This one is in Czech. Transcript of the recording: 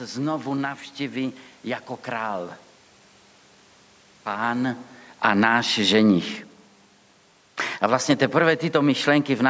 znovu navštíví jako král. Pán a náš ženich. A vlastně teprve tyto myšlenky v